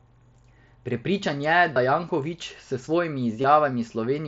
Prepričan je, da Janković s svojimi izjavami Slovenijo